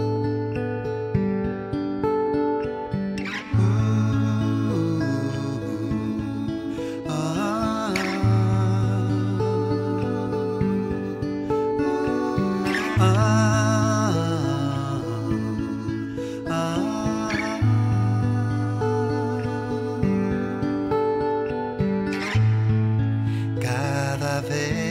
cada